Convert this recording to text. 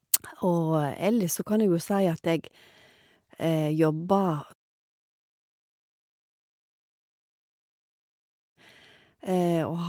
Og ellers så kan jeg jo si at jeg jobber Og